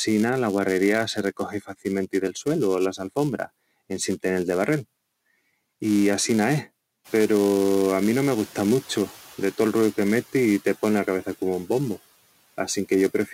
Assina, la guarrería se recogi facimenti del suelu o las alfombras en sin tenel de barrel. I assina es, peru a mí no me gusta muchu de tol ruiu que meti i te pon la cabeça comu un bombu assínque yo prefieru